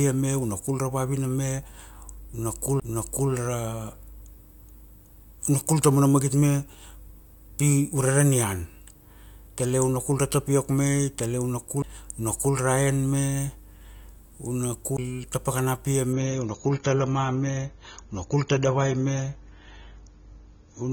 me, una kul ra vavina me. Una kul ra, una kul ta mana magit me, pi ure ra nian. Tale una kul ra tapiok me, itele una kul una kul ra en me, una kul, ta pakana pia me, una kul ta lama me, una kul ta davai me, una